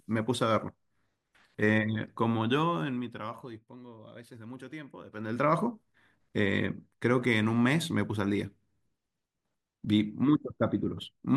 me puse a verlo. Eh, como yo en mi trabajo dispongo a veces de mucho tiempo, depende del trabajo, eh, creo que en un mes me puse al día. Vi muchos capítulos,